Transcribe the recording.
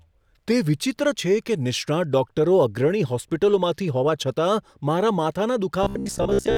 તે વિચિત્ર છે કે નિષ્ણાત ડોકટરો અગ્રણી હોસ્પિટલોમાંથી હોવા છતાં, મારા માથાના દુખાવાની સમસ્યાનો